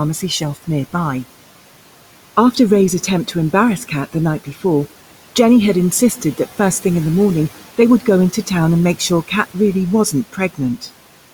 pharmacy shelf nearby. After Ray's attempt to embarrass Kat the night before, Jenny had insisted that first thing in the morning they would go into town and make sure Kat really wasn't pregnant.